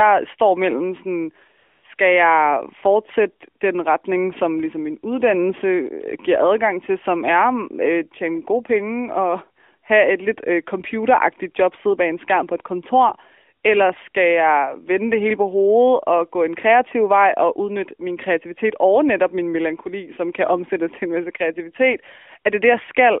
Jeg står mellem sådan skal jeg fortsætte den retning, som ligesom min uddannelse øh, giver adgang til, som er øh, tjene gode penge og have et lidt øh, computeragtigt job, sidde bag en skærm på et kontor, eller skal jeg vende det hele på hovedet og gå en kreativ vej og udnytte min kreativitet og netop min melankoli, som kan omsættes til en masse kreativitet? Er det det, jeg skal?